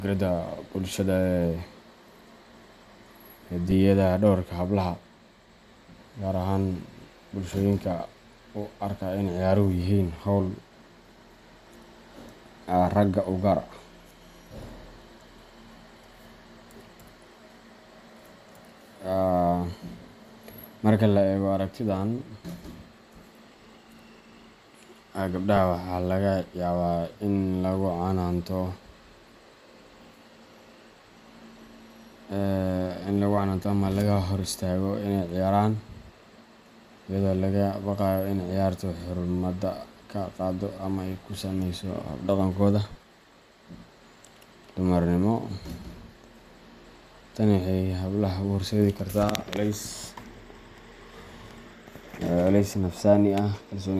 fikirka bulshada ee xaddidaya doorka hablaha, gaar ahaan bulshooyinka u arka in ciyaaruhu yihiin hawl "RAGA u gaar ah." Marka la eego aragtidan, gabdhaha waxaa laga yaabaa in lagu canaanto ama laga hor istaago inay ciyaaraan, iyadoo laga baqayo in ciyaartu xurmada ka qaado ama ay ku saameyso hab dhaqankooda dumarnimo. Tani waxay hablaha u horseedi kartaa culeys nafsaani ah, kalsooni